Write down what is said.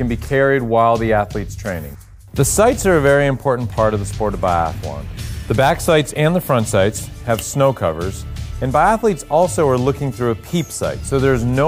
can be carried while the athlete's training. The sights are a very important part of the sport of biathlon. The back sights and the front sights have snow covers, and biathletes also are looking through a peep sight, so there's no